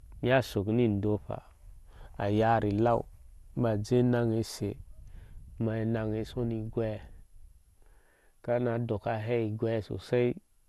ya shok ni ndofah a yari lau baje nange h she kuma enange sho ni gwɛɛ kana doka. hei igheh sosoi